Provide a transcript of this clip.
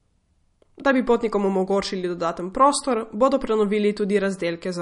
Da bi potnikom omogočili dodaten prostor, bodo prenovili tudi razdelke